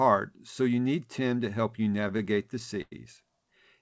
hard, so you need Tim to help you navigate the seas.